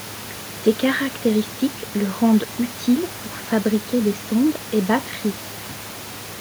Ces caractéristiques le rendent utile pour fabriquer des sondes et batteries.